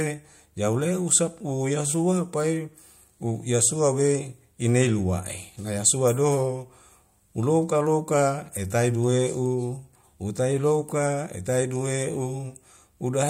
yauleo sapu yasuwapa e u' yasuwa wei ineilua e maya sua do nrouk ka loka etai lue u utailoka etai duwe u